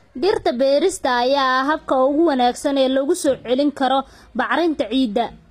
Dhirta beerista ayaa ah habka ugu wanaagsan ee lagu soo celin karo bacrinta ciidda.